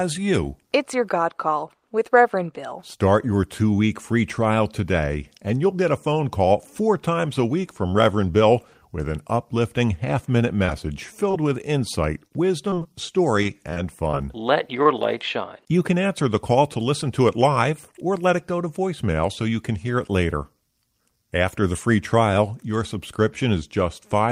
as you. It's your God call with Reverend Bill. Start your two week free trial today, and you'll get a phone call four times a week from Reverend Bill with an uplifting half minute message filled with insight, wisdom, story, and fun. Let your light shine. You can answer the call to listen to it live or let it go to voicemail so you can hear it later. After the free trial, your subscription is just